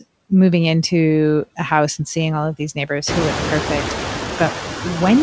moving into a house and seeing all of these neighbors who look perfect. But when